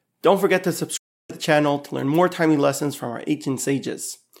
Don't forget to subscribe the channel to learn more timely lessons from our ancient sages.